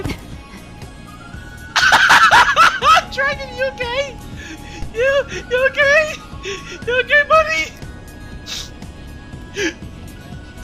Dragon, you okay? You, you okay? You okay,